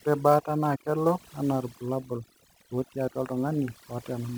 ore baata naa kelo anaa irbulabul lotii atua oltungani oota